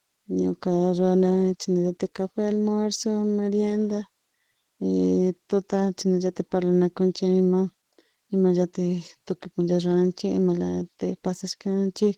ñuka rurani chasnllatak cafe, almuerzo, merienda tuta chashnalaltak parlanakunchik imallatik tukuy puncha ranchik imlatak pasas canchik